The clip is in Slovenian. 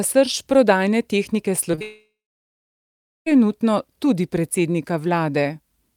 srž prodajne tehnike slovenskih trenutno tudi predsednika vlade.